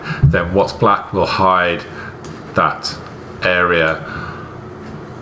then what's black will hide that area